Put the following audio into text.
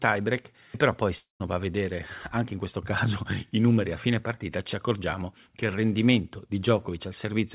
tiebreak, però poi se uno va a vedere anche in questo caso i numeri a fine partita ci accorgiamo che il rendimento di Djokovic al servizio